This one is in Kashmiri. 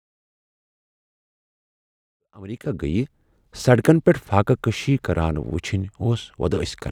زنانہٕ یۄسہٕ ماسٹرس ڈگری خٲطرٕ امریکہ گیہ ، سڑکن پیٹھ فاقہ کشی كران وُچھِنۍ اوس وودٲسۍ